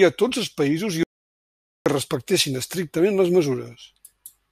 a tots els països i que respectessin estrictament les mesures.